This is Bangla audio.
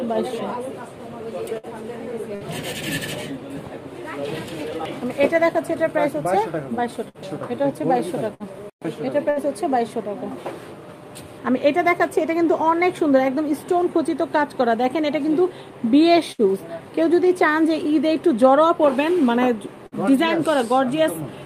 বাইশশো এটা দেখাচ্ছে এটার প্রাইস হচ্ছে বাইশশো টাকা এটা হচ্ছে বাইশশো টাকা এটার প্রাইস হচ্ছে বাইশশো টাকা আমি এটা দেখাচ্ছি এটা কিন্তু অনেক সুন্দর একদম স্টোন খচিত কাজ করা দেখেন এটা কিন্তু বিয়ের শুজ কেউ যদি চান যে ঈদে একটু জড়োয়া পরবেন মানে ডিজাইন করা গর্জিয়াস